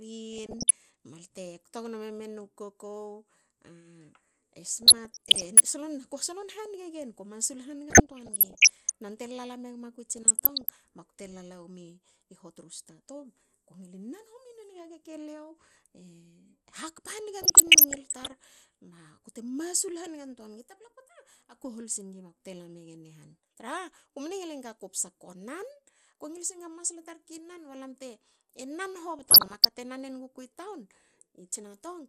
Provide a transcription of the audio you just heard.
merin balte balte kto gnomemin u kokou. e solon smat ne. ko solon hange gen. ko solon masal hange n toangi. nonte lala megaku i tsinatong bakte lala gmi hot rusta tum. ko ngilin nan hominwe nga kekeliou. e hakpa hangen tuinu ngil tar naku te masul hangentoa ngi. Tapla pota ko hol singi bakute lamegen i han traha kumne ngil enga kupsa ko nan. ko ngil senga masla tar ki nan ba lam te nan hobto num. A kate nan e nuguku i taun. i tsinatong